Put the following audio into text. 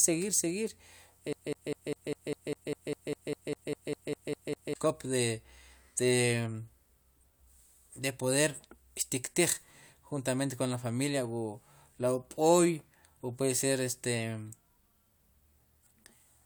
seguir, seguir, chkop ri depoder xtiktij juntamente kon la familia wu la ob'oy o puede ser este.